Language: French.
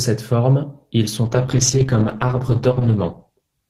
cette forme, ils sont appréciés comme arbre d'ornement.